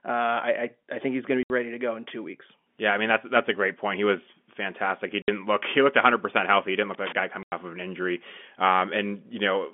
uh, I I think he's going to ready to go in two weeks. Yeah, I mean that's that's a great point. He was fantastic. He didn't look he looked 100 percent healthy. He didn't look like a guy coming off of an injury. Um, and you know